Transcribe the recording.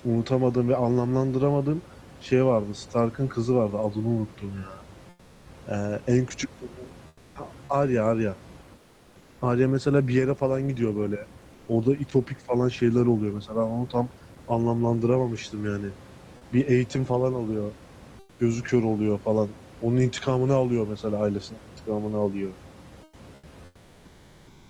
unutamadığım ve anlamlandıramadığım şey vardı. Stark'ın kızı vardı. Adını unuttum ya. E, en küçük kızı Arya Arya. Arya mesela bir yere falan gidiyor böyle. Orada itopik falan şeyler oluyor mesela. Ben onu tam anlamlandıramamıştım yani. Bir eğitim falan alıyor. Gözü kör oluyor falan. Onun intikamını alıyor mesela ailesinin intikamını alıyor.